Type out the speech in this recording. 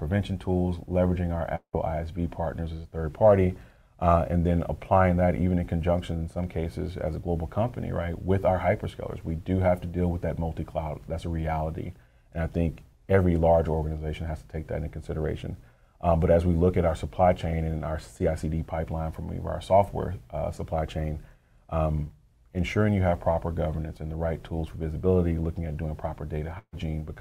prevention tools, leveraging our actual ISV partners as a third party, uh, and then applying that even in conjunction in some cases as a global company, right, with our hyperscalers. We do have to deal with that multi-cloud. That's a reality. And I think every large organization has to take that into consideration. Um, but as we look at our supply chain and our CI/CD pipeline from our software uh, supply chain, um, ensuring you have proper governance and the right tools for visibility, looking at doing proper data hygiene becomes